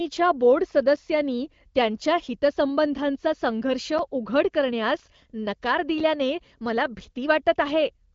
Board सदस्यांनी त्यांच्या हितसंबंधांचा संघर्ष उघड करण्यास नकार दिल्याने मला भीती वाटत आहे.